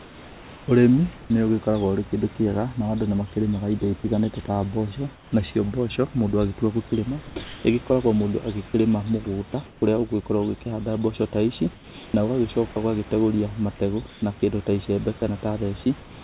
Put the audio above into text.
Ũrĩmi nĩ ũgĩkoragwo ũrĩ kĩndũ kĩega na andũ nĩ makĩrĩmaga indo itiganĩte ta mboco, nacio mboco mũndũ agĩtua gũkĩrĩma ĩgĩkoragwo mũndũ akĩrĩma mũgũnda kũrĩa ũgĩkoragwo ũkĩhanda mbembe ta ici na ũgagĩcoka ũgagĩtegũrĩa mategũ na kĩndũ ta icembe kana theci